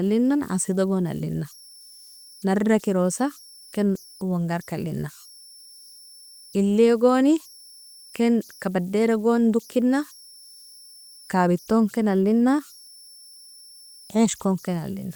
alinan, asida gon alina, narakerosa ken owongarka alina, eligoni ken kabdera gon dokina, kabidton ken alina, aishkon ken alina.